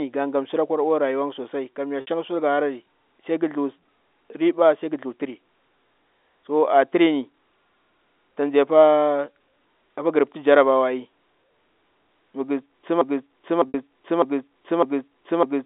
ni gaa gamsura akwa rayuwa nga sosai. Shanga sutu ga harari sai ghi nthduu mba sai ghi nthduu tiri. Atirini ndze paa apaghu rubut jarabawa ai, mighi msima